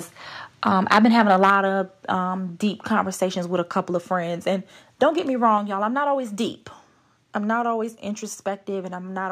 um, I've been having a lot of um, deep conversations with a couple of friends, and don't get me wrong, y'all. I'm not always deep. I'm not always introspective, and I'm not